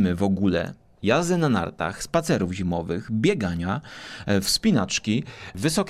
w ogóle, jazdy na nartach, spacerów zimowych, biegania, wspinaczki, wysokie